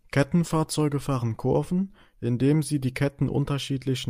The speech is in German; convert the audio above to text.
Kettenfahrzeuge fahren Kurven, indem sie die Ketten unterschiedlich